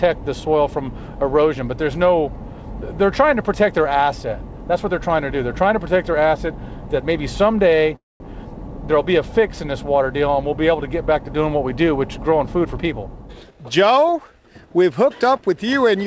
protect the soil from erosion, but there's no, they're trying to protect their asset. That's what they're trying to do. They're trying to protect their asset that maybe someday there'll be a fix in this water deal and we'll be able to get back to doing what we do, which is growing food for people. Joe, we've hooked up with you in